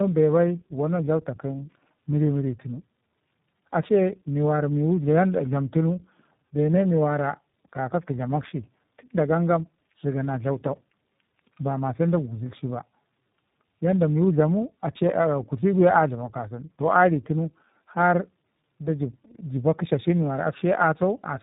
bee bai wanau tlauta kə mirimiri tunu akshi ye bee wara miwu dlam tunu bee ne mi kakasəku dlamakshi tun da gangam zəgona tlautau ba ma se da gugzikshi ba. Yanda minwu dlamu kutli gu ke a dlamau ka sunu toh a ri tunu har da jəb bəba kəshashin mi wara akshi ye a sau a paɗa